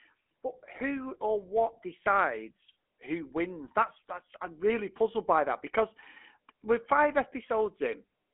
But who or what decides who wins? That's, that's, I'm really puzzled by that because we're five episodes in.